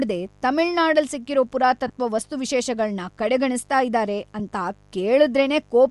ನೋಡ್ದೆ ತಮಿಳ್ನಾಡಲ್‌ ಸಿಕ್ಕಿರೋ ಪುರಾತತ್ವ ವಸ್ತುವಿಶೇಷಗಳ್ನ ಕಡೆಗಣಿಸ್ತಾ ಇದಾರೆ ಅಂತ ಕೇಳುದ್ರೇನೇ ಕೋಪ